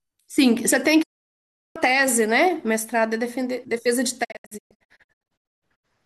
Sim, você tem tese, né? Mestrado é defender, defesa de tese.